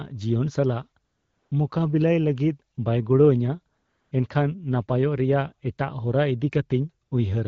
ᱡᱤᱭᱚᱱ ᱥᱟᱞᱟᱜ ᱢᱳᱠᱟᱵᱤᱞᱟᱭ ᱞᱟᱹᱜᱤᱫ ᱵᱟᱭ ᱜᱚᱲᱚ ᱟᱹᱧᱟᱹ ᱮᱱᱠᱷᱟᱱ ᱱᱟᱯᱟᱭᱚᱜ ᱨᱮᱭᱟᱜ ᱮᱴᱟᱜ ᱦᱚᱨᱟ ᱤᱫᱤ ᱠᱟᱹᱛᱤᱧ ᱩᱭᱦᱟᱹᱨᱟ